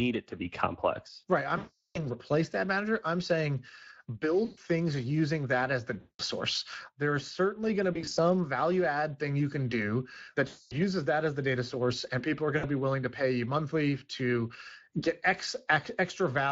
need it to be complex right i'm replace ad manager i'm saying build things using that as the source. There's certainly going to be some value add thing you can do that uses that as the data source, and people are going to be willing to pay you monthly to get X, X, extra